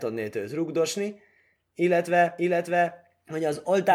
onnét őt rugdosni, illetve hogy az oltár,